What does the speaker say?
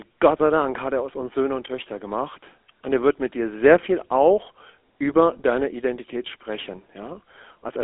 Gott sei Dank hat er aus uns Söhne und Töchter gemacht. Und er wird mit dir sehr viel auch über deine Identität sprechen, ja, als